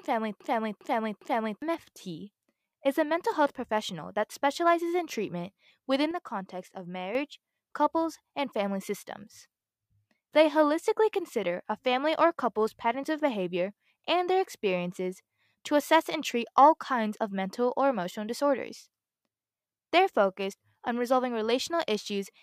MFT, is a mental health professional that specializes in treatment within the context of marriage, couples, and family systems. They holistically consider a family or couple's patterns of behavior and their experiences to assess and treat all kinds of mental or emotional disorders. They're focused on resolving relational issues